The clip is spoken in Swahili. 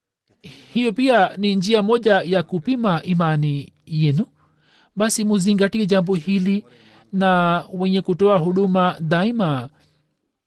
hiyo pia ni njia moja ya kupima imani yenu basi muzingatie jambo hili na wenye kutoa huduma daima